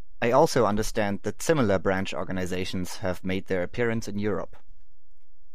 I also understand that similar branch organizations have made their appearance in Europe.